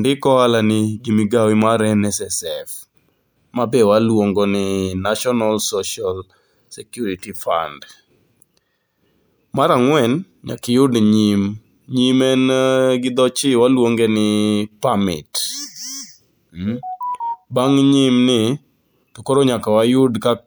indik ohalani gi migao mar NSSF ma be waluongo ni National Social Security Fund. Mar ang'wen nyaka iyud nyim, nyim en gi dho chin waluonge ni permit. Bang' nyim ni koro nyaka wayud